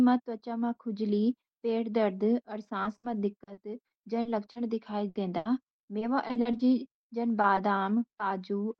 मा त्वचा म खुजली, पेट दर्द अर साँस म दिक्कत जन लक्षण दिखाई देन्द। मेवा एलर्जी: बादाम, काजू,